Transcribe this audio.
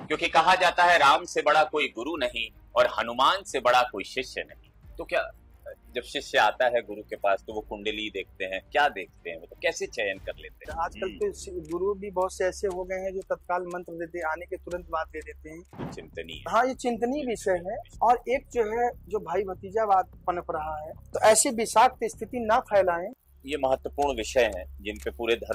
क्योंकि कहा जाता है राम से बड़ा कोई गुरु नहीं और हनुमान से बड़ा कोई शिष्य नहीं तो क्या जब शिष्य आता है गुरु के पास तो वो कुंडली देखते हैं क्या देखते हैं तो कैसे चयन कर लेते हैं आजकल तो गुरु भी बहुत से ऐसे हो गए हैं जो तत्काल मंत्र देते आने के तुरंत बात दे देते हैं चिंतनीय हाँ ये चिंतनीय विषय है और एक जो है जो भाई भतीजावाद पनप रहा है तो ऐसी विषाक्त स्थिति न फैलाए ये महत्वपूर्ण विषय है जिन पे पूरे धर्म